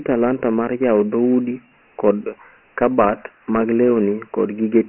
talanta mar yawo dhoudi kod kabat mag lewni kod gige